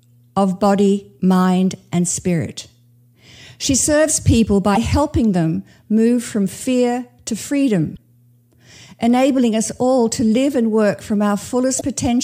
of body, mind, and spirit. She serves people by helping them move from fear to freedom, enabling us all to live and work from our fullest potential